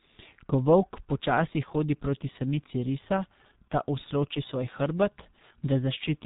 Ko volk počasi hodi proti samici risa, ta usloči svoj hrbet, da zaščiti